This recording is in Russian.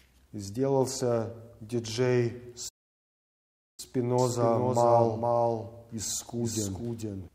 Сделался диджей Спиноза мал и скуден,